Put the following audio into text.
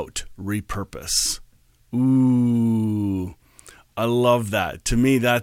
repurpose. Ooh, I love that. To me, that's